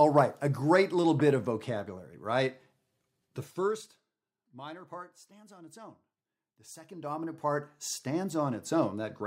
All oh, right, a great little bit of vocabulary, right? The first minor part stands on its own. The second dominant part stands on its own, that